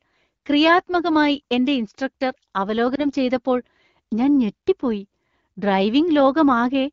ക്രിയാത്മകമായി എന്‍റെ ഇൻസ്ട്രക്ടർ അവലോകനം ചെയ്തപ്പോൾ ഞാൻ ഞെട്ടിപ്പോയി. ഡ്രൈവിംഗ് ലോകമാകെ